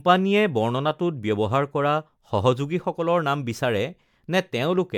কোম্পানীয়ে বৰ্ণনাটোত ব্যৱহাৰ কৰা সহযোগীসকলৰ নাম বিচাৰে নে তেওঁলোকে